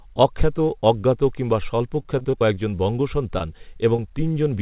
অখ্যাত, অজ্ঞাত কিংবা স্বল্পখ্যাত কয়েকজন বঙ্গসন্তান, এবং তিনজন